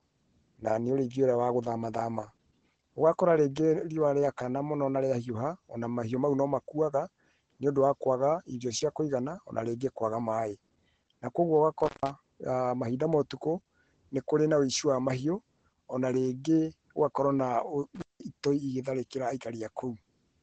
na nĩ ũrĩithia ũrĩa wa gũthamathama. Ũgakora rĩngĩ riũa rĩakana mũno na rĩa hiũha ona mahiũ mau no makuaga nĩũndũ wa kũaga irio cia kũigana ona rĩngĩ kũaga maĩ. Na kwoguo ũgakora mahinda ma ũtukũ nĩ kũri na ũici wa mahiũ ona rĩngĩ gũgakorũo na mĩito ĩgĩtharĩkĩra aikari a kũu.